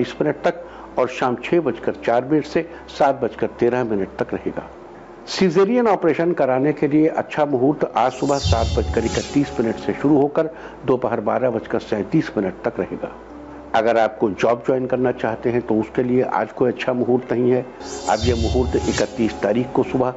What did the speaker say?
बाईस मिनट तक और शाम छः बजकर चार मिनट से सात बजकर तेरह मिनट तक रहेगा सीजेरियन ऑपरेशन कराने के लिए अच्छा मुहूर्त आज सुबह सात बजकर इकतीस मिनट से शुरू होकर दोपहर बारह बजकर सैंतीस मिनट तक रहेगा अगर आपको जॉब ज्वाइन करना चाहते हैं तो उसके लिए आज कोई अच्छा मुहूर्त नहीं है अब यह मुहूर्त 31 तारीख को सुबह